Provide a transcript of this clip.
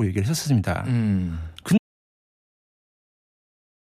얘기를 했었습니다. 음. 근데